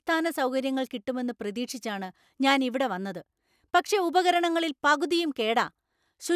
അടിസ്ഥാന സൗകര്യങ്ങൾ കിട്ടുമെന്ന് പ്രതീക്ഷിച്ചാണ് ഞാൻ ഇവിടെ വന്നത്, പക്ഷേ ഉപകരണങ്ങളിൽ പകുതിയും കേടാ,